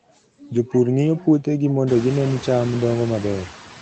Jopur ng'iyo puothegi mondo gine ni cham dongo maber.